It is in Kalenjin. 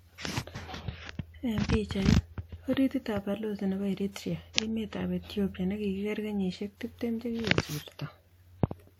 eng' pichait: oritit ab balozi nebo Eritrea emet ab Ethiopia nekikiger kenyisiek 20 che kikosirto.